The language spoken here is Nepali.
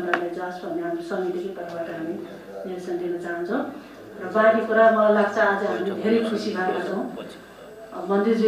मन्त्रालय जाओस् भन्ने हाम्रो समितिको तर्फबाट हामी निर्देशन दिन चाहन्छौँ र बाँकी कुरा मलाई लाग्छ आज हामी धेरै खुसी भएका छौँ मन्दिरजीले